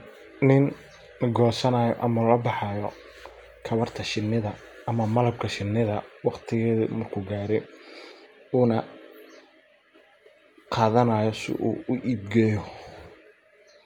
nin gosanayo ama labaxayo tawarta shinisha ama malabka shinidha waqtigedha marku gare Una qadhanayo sidhu uibgeyo